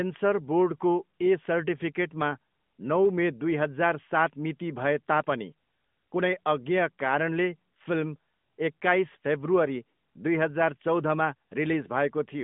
sensor बोर्डको 'A' सर्टिफिकेटमा नौ मे दुई हजार सात मिति भए तापनि कुनै अज्ञेय कारणले फिल्म एक्काइस फेब्रुअरी दुई हजार चौधमा रिलिज भएको